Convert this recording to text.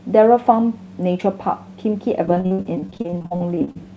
Dairy Farm Nature Park Kim Keat Avenue and Keat Hong Link